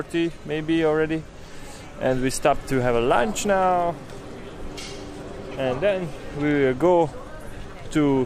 40 maybe already. And we stop to have a lunch now. And then we will go to